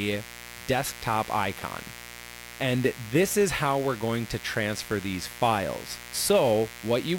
desktop icon. And this is how we're going to transfer these files. So, what you